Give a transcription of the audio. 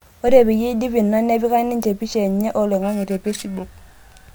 Ore peyie eidp ina nepika ninye pisha enye oloing'ang'e tepesibuk